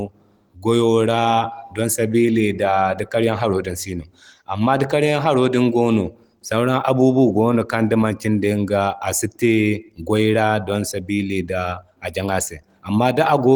goyo ra don sabili da di karyaŋ haro din si no. Amma di karyaŋ haro din gono sauran abubuwa gono kan di mankin dinga si te gwayo ra don sabili da ajaɲa se. Amma da a